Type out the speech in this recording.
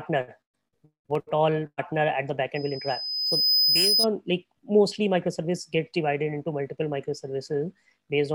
partner what all partner at the backend will interact so based on like mostly microservice gets divided into multiple microservices based